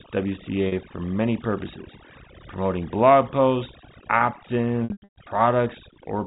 WCA for many purposes, promoting blog posts, opt-ins, products, or